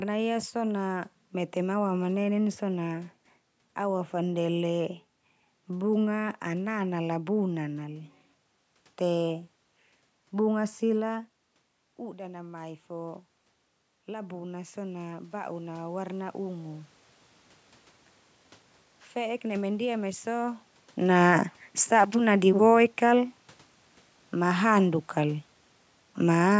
ia so na mete ma awamanenen so na awafandele bunga anana la bunan ala. Te bunga sila udan na mai fo labuna so na baun na warna ungu. Fe'ek neme ndia mai so, na sabu nadiuoek al, ma handuk al ma a